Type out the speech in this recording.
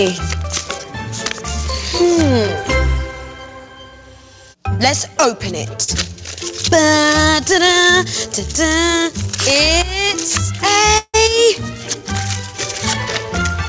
Hmm. Let's open it da da da da. It's a